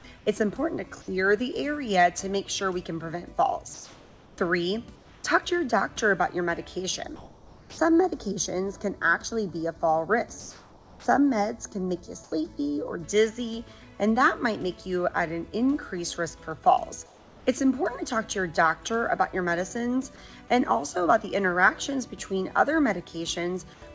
It's important to clear the area to make sure we can prevent falls. Three, talk to your doctor about your medication. Some medications can actually be a fall risk. Some meds can make you sleepy or dizzy, and that might make you at an increased risk for falls. It's important to talk to your doctor about your medicines and also about the interactions between other medications,